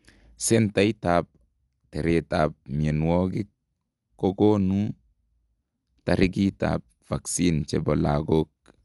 Centait ab teret ab mionwogik kokonuu tarikit ab vaccines chebo lagok